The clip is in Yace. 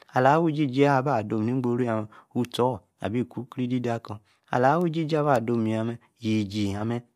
alor, awaa idisi adenigtoro yaa mee, Ottex offee on taa bi kun, akor crididi, akor awaa titi adomee-yaa, yiesi amer